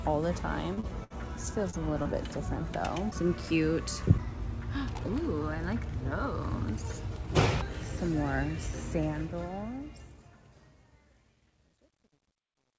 all the time. This feels a little bit different though. Some cute Ooh, I like those. Some more sandals. Those are pretty cute.